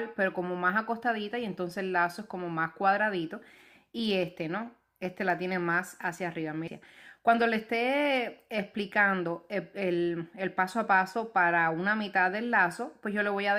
pero como más acostadita y entonces el lazo es como más cuadradito. Y este, ¿no? Este la tiene más hacia arriba. Miren Cuando le esté explicando el, paso a paso para una mitad del lazo, pues yo le voy a